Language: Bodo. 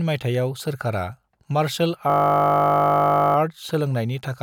मायथाइयाव सोरखारा मार्शल आर्ट सोलोंनायनि थाखाय